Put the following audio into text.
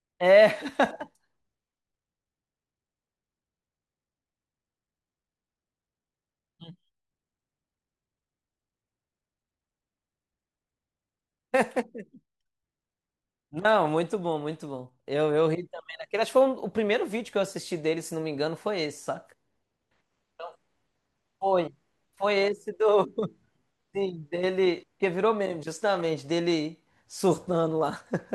É, não, muito bom, muito bom. Eu, eu ri também daquele. Acho que foi um- o primeiro vídeo que eu assisti dele, se não me engano, foi esse, saca? Foi. Foi esse do. Sim, dele. Que virou meme, justamente, dele surtando lá.